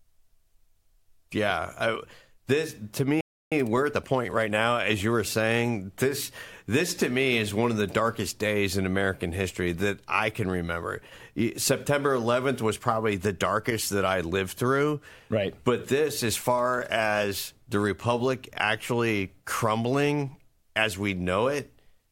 Yeah, I, this to me we're at the point right now as you were saying this this to me is one of the darkest days in American history that I can remember. September 11th was probably the darkest that I lived through. Right. But this as far as the republic actually crumbling as we know it,